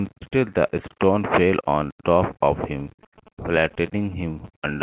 the stone fell on top of him, flattening him under